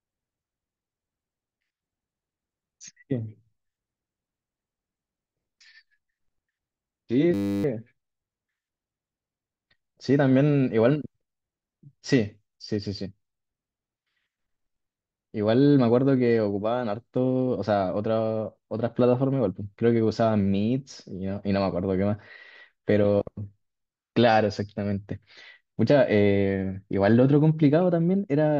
Sí, sí, Sí, también, igual, sí, sí, sí, sí. Igual me acuerdo que ocupaban harto, o sea, otra, otras plataformas igual, pues, creo que usaban Meet y no, y no me acuerdo qué más, pero claro, exactamente. Mucha, eh, igual lo otro complicado también era,